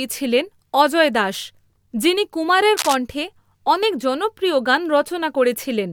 ছিলেন অজয় দাস, যিনি কুমারের কণ্ঠে অনেক জনপ্রিয় গান রচনা করেছিলেন।